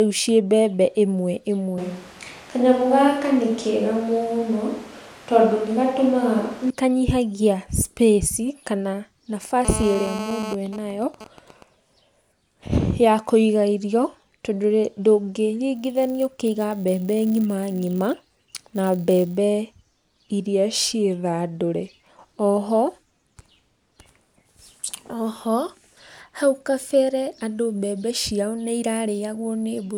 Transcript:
rĩu ciĩ mbembe ĩmwe ĩmwe. Kanyamũ gaka nĩ keega mũno tondũ nĩgatũmaga, nĩkanyihagia cipaci kana nabaci ĩrĩa mũndũ enayo ya kũiga irio tondũ ndũngĩringithania ũkĩiga mbembe ng'ima ng'ima na mbembe iria ciĩthandũre. Oho, oho hau kabere andũ mbembe ciao nĩirarĩagwo nĩ